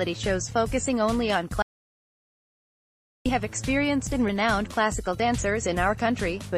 shows focusing only on classical have experienced and renowned classical dancers in our country,